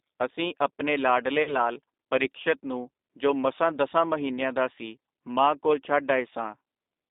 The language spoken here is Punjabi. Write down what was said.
ਅਸੀਂ ਆਪਣੇ ਲਾਡਲੇ ਲਾਲ ਪਰੀਖਸ਼ਤ ਨੂੰ ਜੋ ਮਸਾਂ ਦਸਾਂ ਮਹੀਨਿਆਂ ਦਾ ਸੀ, ਮਾਂ ਕੋਲ ਛੱਡ ਆਏ ਸਾਂ.